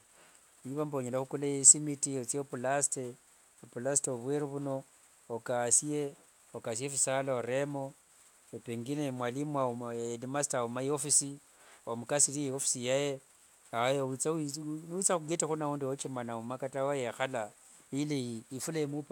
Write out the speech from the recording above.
niva mbu onyala khukula isimiti othie oplaste, oplaste vweru vuno, okasie, okasie visala oremo, nepengine mwalimu headmaster auma iyofisi omukasirie iwofisi yaye. Aya niwitha khugate khuno aundi watchman auma kata wayekhala ili ifula imupanga